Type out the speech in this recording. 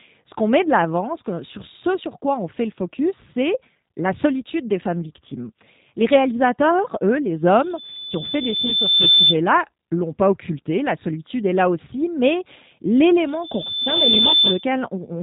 ce qu'on met de l'avant, sur ce sur quoi on fait le focus, c'est la solitude des femmes victimes. Les réalisateurs, eux, les hommes, qui ont fait des films sur ce sujet-là, l'ont pas occulté, la solitude est là aussi, mais l'élément qu'on retient, l'élément sur lequel on, on